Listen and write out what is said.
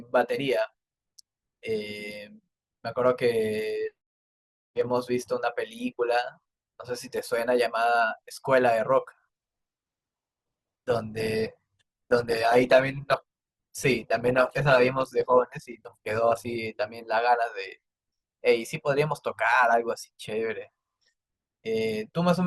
batería. Eh, me acuerdo que hemos visto una película, no sé si te suena, llamada Escuela de Rock, donde donde ahí también nos, sí, también nos- esa la vimos de jóvenes y nos quedó así también la ganas de, hey, sí podríamos tocar algo así chévere. Eh, ¿tú más o